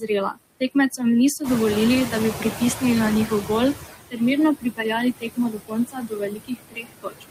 zrela, tekmecem niso dovolili, da bi pritisnili na njihov gol ter mirno pripeljali tekmo do konca do velikih treh točk.